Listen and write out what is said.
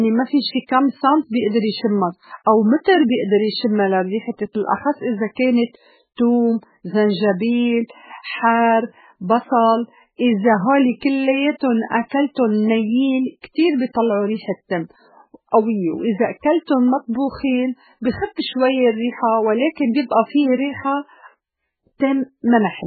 ما في شي كَم صنْت بيئدر يشمّك أو متر بيئدر يشمّا لريحة بالأخص إذا كانت توم، زنجبيل، حر، بصل، إذا هولي كلّياتُن أكلْتُن نيّين كتير بي طلعو ريحة تم ئويّة وإذا أكلتُن مطبوخين بي خف شوي الرّيحة ولكن بيبئى في ريحة تم مَنَا حلوة.